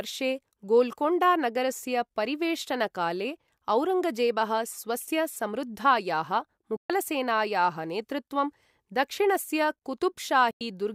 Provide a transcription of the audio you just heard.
वर्षे, गोल्कोण्डा नगरस्य परिवेष्टनकाले, औरङ्गजेबः स्वस्य समृद्धायाः मुघलसेनायाः नेतृत्वं दक्षिणस्य कुतुब्शाही